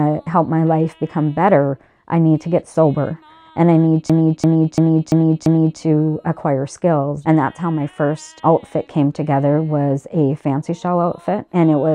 to help my life become better, I need to get sober and I need to acquire skills. And that's how my first outfit came together was a fancy shawl outfit. And it was